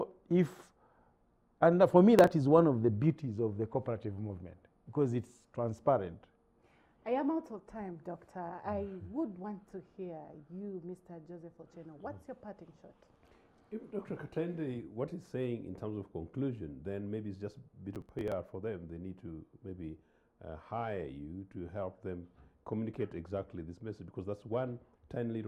if, and for me, that is one of the beauties of the cooperative movement because it's transparent. I am out of time, Doctor. I would want to hear you, Mr. Joseph Ochieno. What's your parting shot? If Dr. Katende, what he's saying in terms of conclusion, then maybe it's just a bit of PR for them. They need to maybe uh, hire you to help them communicate exactly this message because that's one tiny little